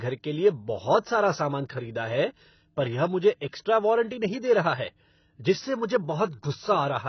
घर के लिए बहुत सारे सामान खरीदा है, पर यह मुझे एक्स्ट्रा वारंटी नहीं दे रहा है जिससे मुझे बहुत गुस्सा आ रहा